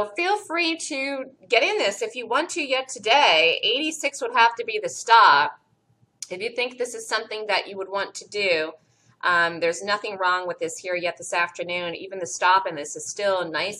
feel free to get in this if you want to yet today. 86 would have to be the stop. If you think this is something that you would want to do, um, there's nothing wrong with this here yet this afternoon. Even the stop in this is still nice